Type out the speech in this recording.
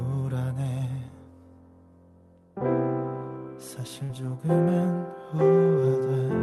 불안해 사실 조금은 후회돼